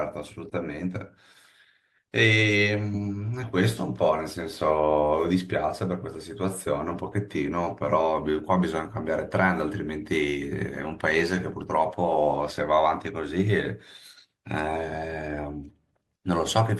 certo, assolutamente. E mm, è questo un po', nel senso, mi dispiace per questa situazione un pochettino, però bi- qua bisogna cambiare trend, altrimenti eh, è un paese che purtroppo se va avanti così, eh, non lo so che